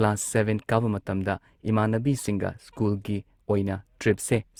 class seven ꯀꯥꯕ ꯃꯇꯝꯗ ꯏꯃꯥꯟꯅꯕꯤꯁꯤꯡꯒ ꯁ꯭ꯀꯨꯜꯒꯤ ꯑꯣꯏꯅ ꯇ꯭ꯔꯤꯞꯁꯦ